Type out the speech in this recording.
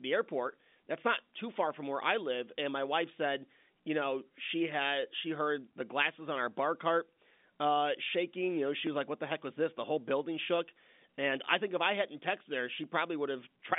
the airport, that's not too far from where I live. And my wife said, you know, she had, she heard the glasses on our bar cart uh, shaking. You know, she was like, what the heck was this? The whole building shook. And I think if I hadn't texted her, she probably would have tried